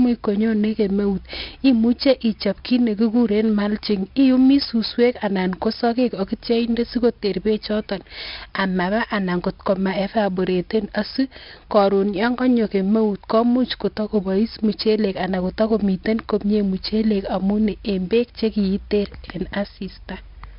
tugul akoyamnyaaaa minutik